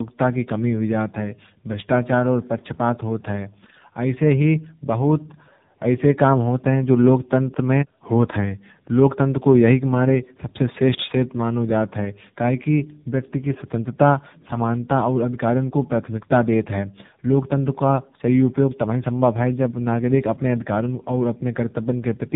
जागरूकता की कमी। अनपढ़ और अशिक्षित जनता के कारण लोकतंत्र का सही उपयोग नहीं हो पाता भ्रष्टाचार और पक्षपात। लोकतंत्र के कार्य में कभी कभी भ्रष्टाचार और पक्षपात देखा जाता है। लोकतंत्र का सही उपयोग तभी संभव है जब नागरिक अपने अधिकारों। और कर्तव्य के प्रति